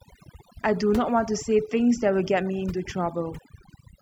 I do not want to say things that will get me into trouble